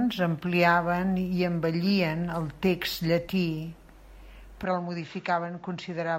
ampliaven i embellien el text llatí, però el modificaven